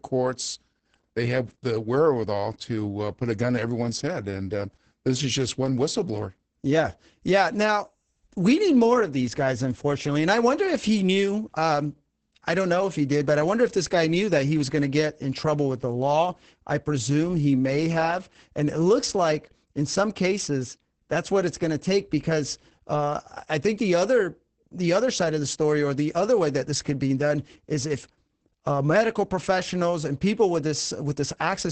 courts, they have the wherewithal to uh, put a gun to everyone's head. And this is just one whistleblower. Yeah. Yeah. Now, we need more of these guys, unfortunately. And I wonder if he knew um, I don't know if he did, but I wonder if this guy knew that he was going to get in trouble with the law. I presume he may have. And it looks like in some cases, that's what it's going to take because uh, I think the other the other side of the story or the other way that this could be done is if uh, medical professionals and people with this with this access